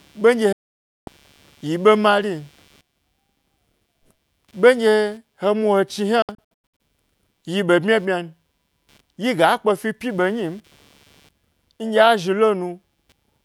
ɓenɗye yi ɓe marin, ɓen ɗye he chni hna yi ɓe ɓmya ɓmya n yiga kpe fi pyi ɓe nyi m nɗye a zhilonu